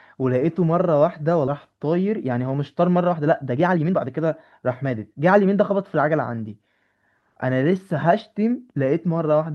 ولقيته مرة واحدة والله راح طاير يعني هو مش طار مرة واحدة لا ده جه على اليمين بعد كده راح مادد جه على اليمين ده خبط في العجلة عندي انا لسه هشتم لقيت مره واحده